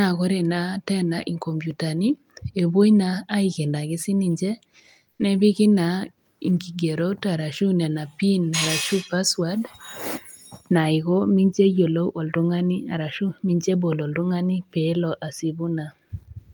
Naa ore naa teena inkopyutani, epuoi naa aiken siininye nepiki naa inkigerot ashu nena piini ashu password naiko mincho eyiolou oltung'ani arashu mincho ebol oltung'ani peelo aasipu naa.